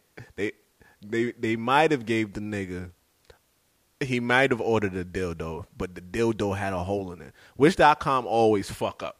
they they they might have gave the nigga. He might have ordered a dildo, but the dildo had a hole in it. Wish.com always fuck up,